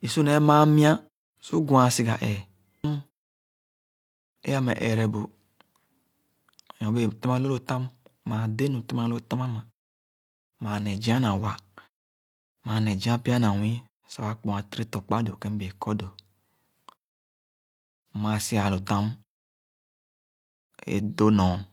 i su nee mããn mya gwããn siga ẽẽ. Mm é ameh ẽẽre bu? Nyorn nẽẽ tẽma lõõ lo tam, maa de nu tèma loo tam ãmã. Mãã ne zia na wa, maa ne zia pya na nwii sah wa kpoa tèré tɔkpa dõõ ken mbẽẽ kɔr dõ. Mmaa si-a lo tam ẽ do-nɔr,